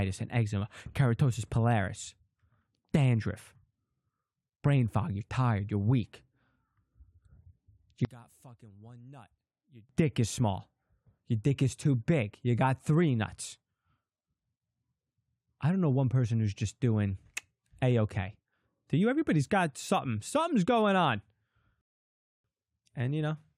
and eczema, keratosis pilaris, dandruff, brain fog. You're tired. You're weak. You got fucking one nut. Your dick is small. Your dick is too big. You got three nuts. I don't know one person who's just doing a okay. Do you, everybody's got something. Something's going on. And you know,